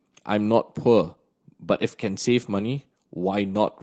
I'm not poor but if can save money why not